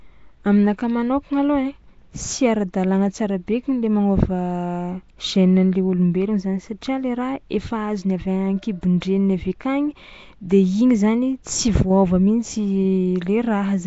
Aminakahy manôkagna alôha ai, sy ara-dalàgna tsara bekiny le magnôva gène an'le olombelono zany satria le raha efa azony avy any an-kibon-dreniny avy akagny de igny zany tsy voaôva mihitsy le raha